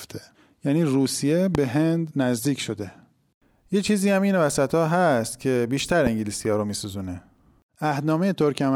یعنی روسیه به هند نزدیک شده یه چیزی هم این وسط ها هست که بیشتر انگلیسی ها رو میسوزونه اهنامه